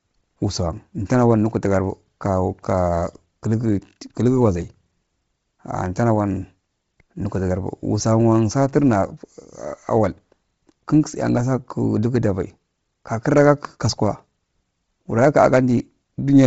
usau utana wal nuqtarbo kawo kaa klugu wazai antana wan nukudu warbo wasan wa turunna anwal kain sinang su kuwudu atabai ka kura kaskuwa mura aka agaudi deniya